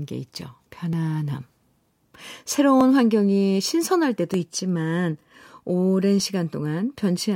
게 있죠. 편안함. 새로운 환경이 신선할 때도 있지만 오랜 시간 동안 변치